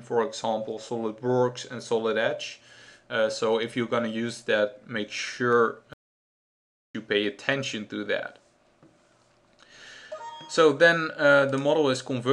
for example, SolidWorks and Solid Edge. Uh, so if you're going to use that, make sure you pay attention to that. So then uh, the model is